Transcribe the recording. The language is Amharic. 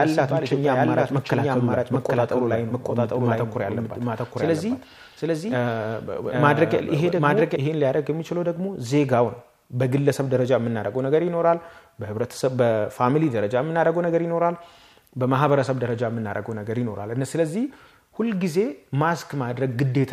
ሲባል ኢትዮጵያ ያላት ብቸኛ አማራጭ መከላከሉ ላይ መቆጣጠሩ ላይ ነው ማተኮር ያለባት። ስለዚህ ማድረግ ይሄ ደግሞ ይሄን ሊያደርግ የሚችለው ደግሞ ዜጋው ነው። በግለሰብ ደረጃ የምናደርገው ነገር ይኖራል። በህብረተሰብ በፋሚሊ ደረጃ የምናደርገው ነገር ይኖራል። በማህበረሰብ ደረጃ የምናደርገው ነገር ይኖራል። ስለዚህ ሁልጊዜ ማስክ ማድረግ ግዴታ